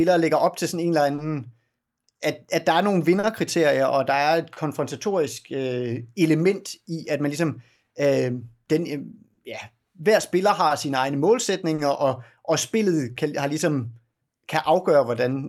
spillere lægger op til sådan en eller anden, at, at der er nogle vinderkriterier, og der er et konfrontatorisk øh, element i, at man ligesom, øh, den, øh, ja, hver spiller har sine egne målsætninger, og, og spillet kan, har ligesom, kan afgøre, hvordan,